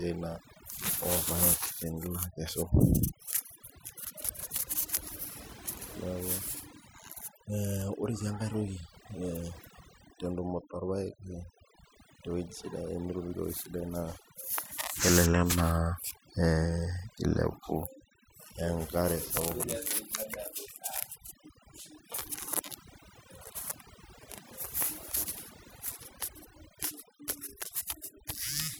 tesiai orpaek tenilo akesu ore si enkae toki entoki sidai yiolo ena na ilepu enkare